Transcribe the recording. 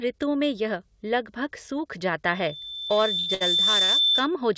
ऋतु में यह लगभग सूख जाता है, और जलधारा कम हो